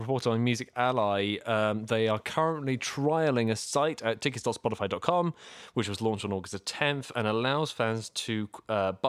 reported on Music Ally, um, they are currently trialing a site at tickets.spotify.com, which was launched on August the 10th and allows fans to uh, buy